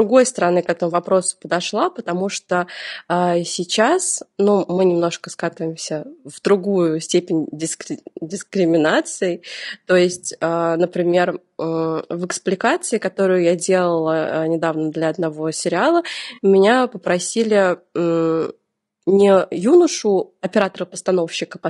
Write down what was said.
другой стороны к этому вопросу подошла, потому что э, сейчас, ну, мы немножко скатываемся в другую степень дискри дискриминации. То есть, например, в экспликации, которую я делала э, недавно для одного сериала, меня попросили не юношу оператора-постановщика